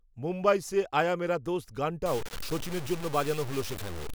মুম্বই সে, আয়া মেরা দোস্ত গানটাও, সচিনের জন্য বাজানো হল সেখানে